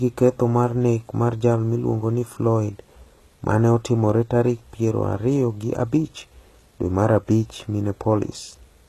gi ketho mar nek mar jal miluongo ni Floyd ma ne otimore tarik pier ariyo gi abich dwe mar abich Minneapolis.